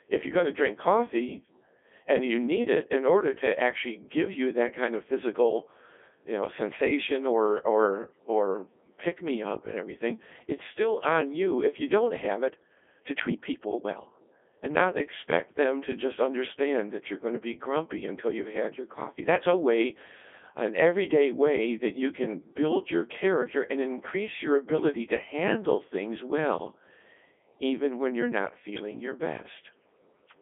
if you're going to drink coffee and you need it in order to actually give you that kind of physical, you know, sensation or, or, or pick me up and everything, it's still on you if you don't have it to treat people well and not expect them to just understand that you're going to be grumpy until you've had your coffee. That's a way, an everyday way that you can build your character and increase your ability to handle things well even when you're not feeling your best.